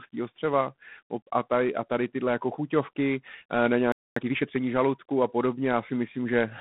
tlustý ostřeva a tady, a tady tyhle jako chuťovky, uh, na nějaký vyšetření žaludku a podobně. Já si myslím, že